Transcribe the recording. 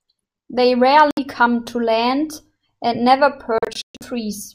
They rarely come to land and never perch in trees.